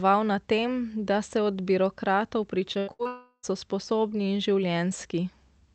deloval na tem, da se od birokratov pričakuje, so sposobni in življenjski.